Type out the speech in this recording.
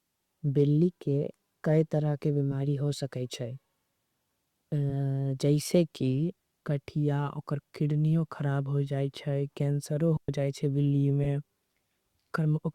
जैसे कि कठिया ओकर किडनीओ खराब होई जाई। छ